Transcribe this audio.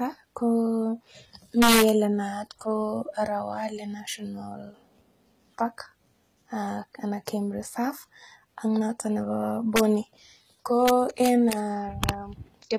ko mii ele naat ko Arowali national park ana game reserve ak noton nebo Boni ko en